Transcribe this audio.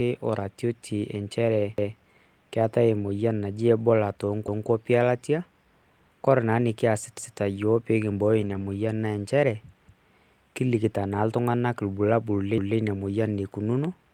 oratioti nchere keetae emoyian naji ebola too nkuapi e latia. Kore naa enikiasita iyiok pee kimbooyo ina moyian naa nchere, kilikita naa iltung`anak ilbulabul leina moyian enikununo.